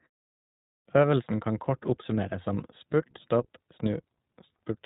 Øvelsen kan kort oppsummeres som "spurt, stopp, snu; spurt,